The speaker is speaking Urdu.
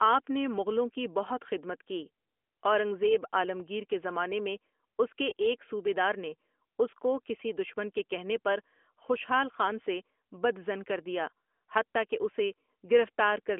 آپ نے مغلوں کی بہت خدمت کی اورنگزیب عالمگیر کے زمانے میں اس کے ایک صوبیدار نے اس کو کسی دشمن کے کہنے پر خوشحال خان سے بد ظن کر دیا حتٰی کہ اسے گرفتار کر